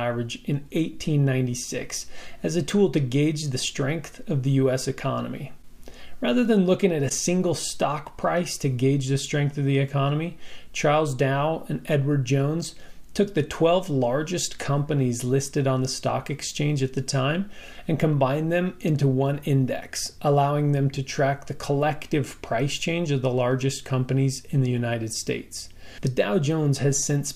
Average in 1896 as a tool to gauge the strength of the US economy. Rather than looking at a single stock price to gauge the strength of the economy, Charles Dow and Edward Jones took the 12 largest companies listed on the stock exchange at the time and combined them into one index, allowing them to track the collective price change of the largest companies in the United States. The Dow Jones has since